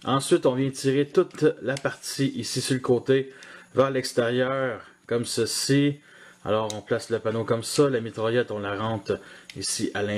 Ensuite, on vient tirer toute la partie ici sur le côté vers l'extérieur, comme ceci. Alors, on place le panneau comme ça, la mitraillette, on la rentre ici à